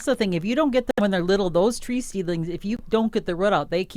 the thing. If you don't get them when they're little, those tree seedlings, if you don't get the root out, they keep